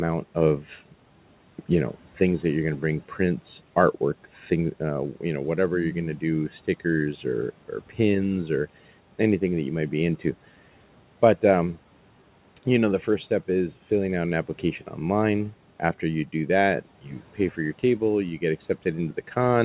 amount of you know things that you're going to bring prints artwork thing uh, you know whatever you're going to do stickers or or pins or anything that you might be into but um, you know the first step is filling out an application online after you do that you pay for your table you get accepted into the con